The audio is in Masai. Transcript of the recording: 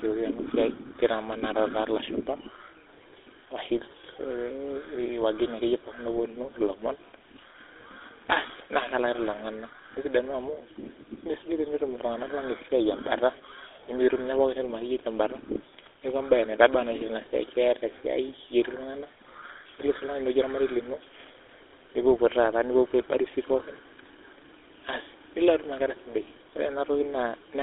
tenasiai ogira amanaa ata anaa lashumpa, ashu wageni akeyie oponu ilomon, asi naa kelaki lelo tung'anak. Nesidanu amu, kesidai tenetum iltung'anak lang esiai embata, enimikitum nye pookin netum akeyie nye embata, neeku ebae etaba nye enasiai, keeta esiai kigeri iltung'anak, nilo si inewueji ormarei lino, nipuopuo taata nipuopuo aibarisiko, asi nilo atum enkata sidai. Ore enatoki naa,